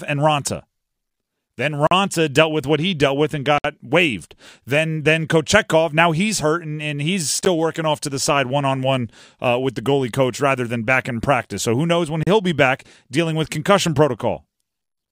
and Raanta? Then Raanta dealt with what he dealt with and got waived. Then then Kochetkov, now he's hurt and, and he's still working off to the side one on one with the goalie coach rather than back in practice. So who knows when he'll be back dealing with concussion protocol